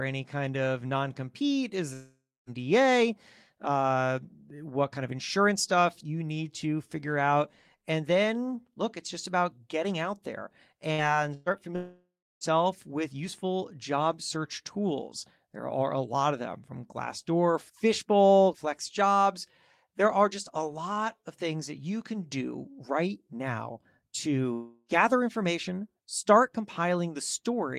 any kind of non compete? Is NDA? Uh, what kind of insurance stuff you need to figure out? And then, look, it's just about getting out there and start yourself with useful job search tools. There are a lot of them from Glassdoor, Fishbowl, Flex Jobs. There are just a lot of things that you can do right now to gather information, start compiling the story